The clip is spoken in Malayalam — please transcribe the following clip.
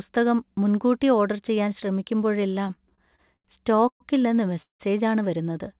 പുസ്തകം മുൻകൂട്ടി ഓർഡർ ചെയ്യാൻ ശ്രമിക്കുമ്പോഴെല്ലാം, സ്റ്റോക്ക് ഇല്ലെന്ന മെസ്സേജ് ആണ് വരുന്നത്,